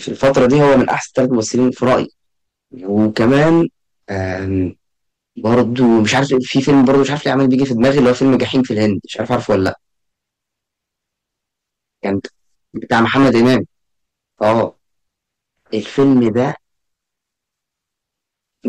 في الفتره دي هو من احسن ثلاث ممثلين في رايي وكمان آم، برضو مش عارف في فيلم برضو مش عارف ليه عمال بيجي في دماغي اللي هو فيلم جحيم في الهند مش عارف عارفه ولا لا كان بتاع محمد امام اه الفيلم ده